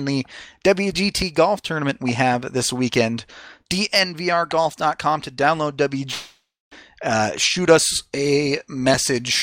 the WGT golf tournament we have this weekend. DNVRgolf.com to download WGT uh, shoot us a message